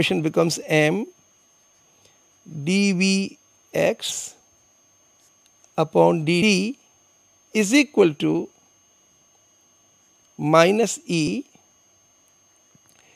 equation becomes m dvx upon dt is equal to minus e